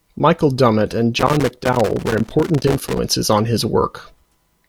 Michael Dummett and John McDowell were important influences on his work.